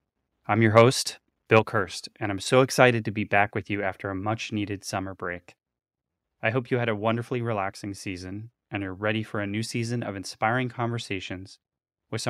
I'm your host, Bill Kirst, and I'm so excited to be back with you after a much needed summer break. I hope you had a wonderfully relaxing season and are ready for a new season of inspiring conversations with some